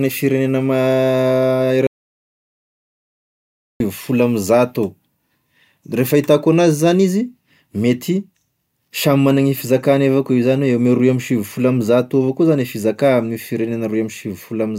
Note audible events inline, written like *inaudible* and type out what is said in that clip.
firegnena ma *hesitation* sivifolo amizato, da re fahitako an'azy zany izy mety samy magnany fizakagny avao koa io zany hoe eo ame roy amby sivifolo amizato avao koa zany e fizakà ame firenena e roy amby sivifolo